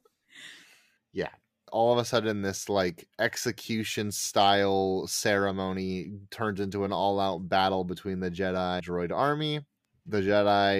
yeah, all of a sudden this like execution style ceremony turns into an all out battle between the Jedi droid army. The Jedi,